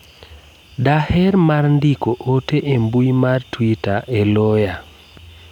daher mar ndiko ote e mbui mar twitter eloya